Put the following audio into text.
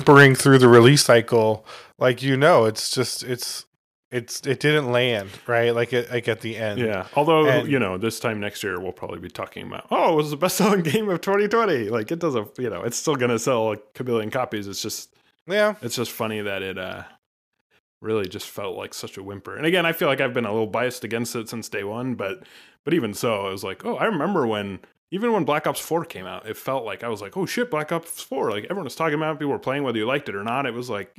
whimpering through the release cycle, like you know, it's just it's it's it didn't land right like it, like at the end yeah although and, you know this time next year we'll probably be talking about oh it was the best selling game of 2020 like it doesn't you know it's still gonna sell a billion copies it's just yeah it's just funny that it uh really just felt like such a whimper and again i feel like i've been a little biased against it since day one but but even so i was like oh i remember when even when black ops 4 came out it felt like i was like oh shit black ops 4 like everyone was talking about it people were playing whether you liked it or not it was like